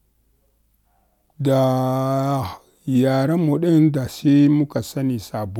dayarenmu ɗin da shi muka sani sabulu